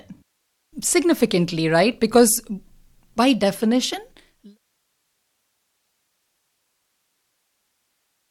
Significantly, right? Because by definition, learning difference means that this person learns differently. It's